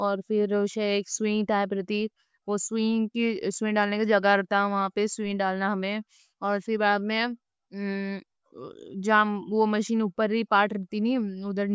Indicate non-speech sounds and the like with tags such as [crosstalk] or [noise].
اور پھر۔ ایک سوئنگ ٹائپ رہتی ہے وہ سوئنگ ڈالنے کا جگہ۔ رہتا ہے وہاں پہ سوئنگ ڈالنا ہمیں اور پھر بعد میں [hesitation] جب وہ۔ ماشین اوپر رہی پارٹ رہتی نہیں ادھر